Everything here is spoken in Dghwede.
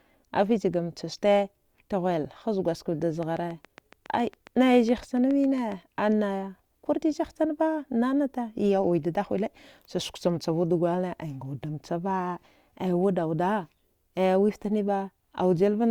a fichga mchaste tghel haz gwadjgaftda zghare ai nayazighcha mine a naya kwarte zighchanba nanata yau wida dahuwile kasuk chamcha vawud gwalne aya ngawudda mchava aya wuda wuda wichaftaniba aujilvan